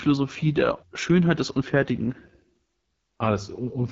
Philosophie der Schönheit des Unfertigen. Ah, das ist un unfertig.